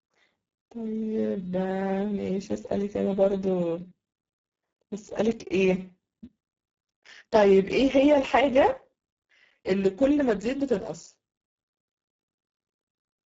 طيب آه، ماشي اسألك انا برضو اسألك ايه طيب ايه هي الحاجة اللي كل ما تزيد بتنقص